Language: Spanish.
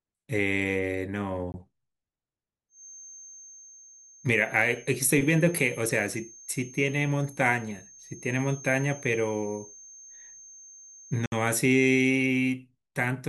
Eh, no. Mira, ahí- aquí estoy viendo que, o sea, sí, sí tiene montaña, sí tiene montaña, pero no así tanto,